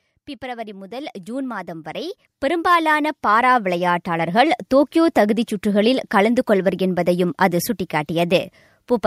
பிப்ரவரி முதல் ஜூன் மாதம் வரை பெரும்பாலான பாரா விளையாட்டாளர்கள் டோக்கியோ தகுதிச் சுற்றுகளில் கலந்து கொள்வர் என்பதையும் அது சுட்டிக்காட்டியது